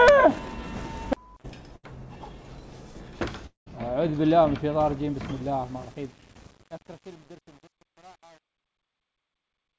أعوذ بالله من الشيطان الرجيم بسم الله الرحمن الرحيم أكره شيء المدرسة المدرسة بصراحة تسرع